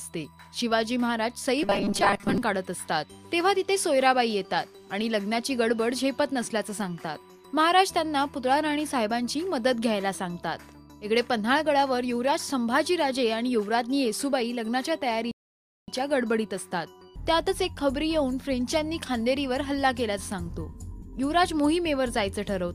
असते शिवाजी महाराज सईबाईंची आठवण काढत असतात तेव्हा तिथे सोयराबाई येतात आणि लग्नाची गडबड झेपत नसल्याचं सांगतात महाराज त्यांना पुतळा राणी साहेबांची मदत घ्यायला सांगतात इकडे पन्हाळगडावर युवराज संभाजीराजे आणि युवराज्ञी येसुबाई लग्नाच्या तयारीच्या गडबडीत असतात त्यातच एक खबरी येऊन फ्रेंचांनी खांदेरीवर हल्ला केल्याचं सांगतो युवराज मोहिमेवर जायचं